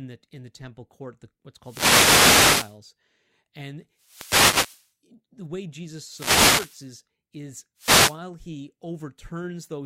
the in the temple court the, what's called the court of the gentiles and the way jesus subverts is is while he overturns those